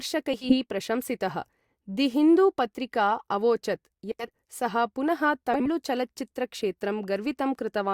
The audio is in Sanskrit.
विमर्शकैः प्रशंसितः, दि हिन्दु पत्रिका अवोचत् यत् सः पुनः तमिळु चलच्चित्रक्षेत्रं गर्वितं कृतवान्